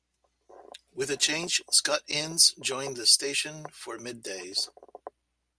With the change, Scott Innes joined the station for middays.